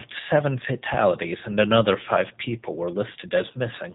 seven fatalities and another five people were listed as missing.